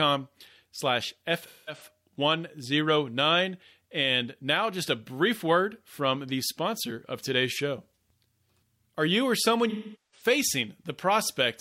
slash FF109. And now, just a brief word from the sponsor of today's show. Are you or someone facing the prospect